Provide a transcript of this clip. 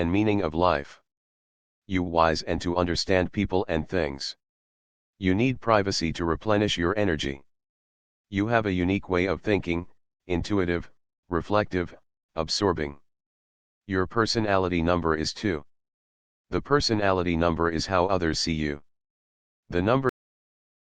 and meaning of life. You wise and to understand people and things. You need privacy to replenish your energy. You have a unique way of thinking, intuitive, reflective, absorbing. Your personality number is 2. The personality number is how others see you. The number represents